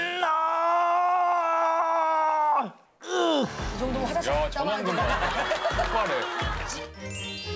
이 정도면 화장실 야, 갔다 와